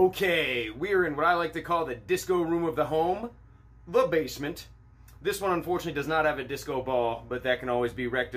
Okay, we're in what I like to call the disco room of the home, the basement. This one unfortunately does not have a disco ball, but that can always be